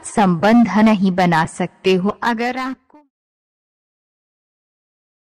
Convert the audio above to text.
संबंध नहीं बना सकते हो अगर आपको मसाज करवाते समय